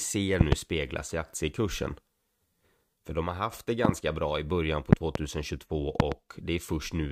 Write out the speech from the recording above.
ser nu speglas i aktiekursen. För de har haft det ganska bra i början på 2022 och det är först nu